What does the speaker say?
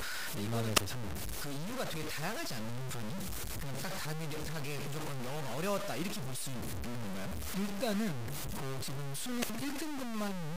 2만에서 3만. 그 이유가 되게 다양하지 않나요, 홍프로님? 그냥 딱 단일하게 무조건 영어가 어려웠다 이렇게 볼 수 있는 건가요? 일단은 그 지금 수능 1등급만